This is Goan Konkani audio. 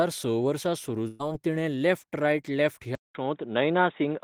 स वर्सा सुरू जावन तिणें लेफ्ट राइट लेफ्ट ह्या शोंत नैना सिंग